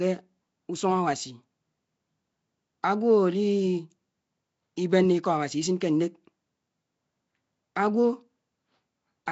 k’ùsùng Awasi ágwò á li bènè ikò awasi isin kè ndèk, ágwò